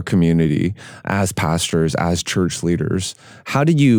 community as pastors, as church leaders. How did you?